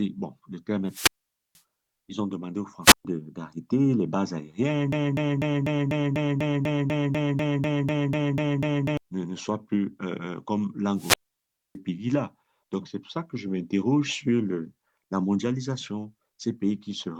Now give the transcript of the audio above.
Bon, le terme est Ils ont demandé aux Français de- d'arrêter les bases aériennes. ne, ne soit plus euh, euh, comme langue pays-là. Donc, c'est pour ça que je m'interroge sur le, la mondialisation, ces pays qui se